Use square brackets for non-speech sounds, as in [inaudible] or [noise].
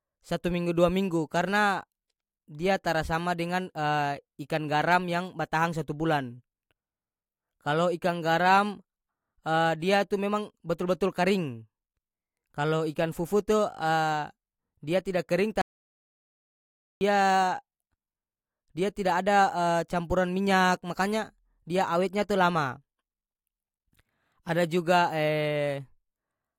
Satu minggu dua minggu karena dia tara sama dengan [hesitation] ikan garam yang batahan satu bulan kalo ikang garam [hesitation] dia tu memang batul-batul karing kalo ikan fufu tu [hesitation] dia tida kering dia- dia tida ada [hesitation] campuran minyak makanya dia awetnya tu lama adajuga [hesitation]